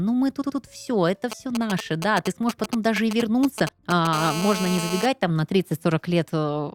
ну мы тут все, это все наше, да, ты сможешь потом даже и вернуться, а, можно не забегать там на 30-40 лет э,